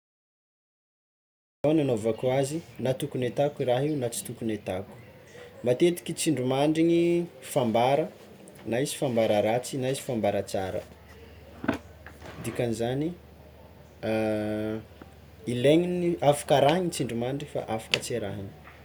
zao no anaovako azy na tokony ataoko raha igny na tsy tokony ataoko, matetiky tsindrimandry igny fambara na izy fambara ratsy na izy fambara tsara dikan'izany ilaigny, afaka arahana tsindrimandry fa afaka tsy arahana.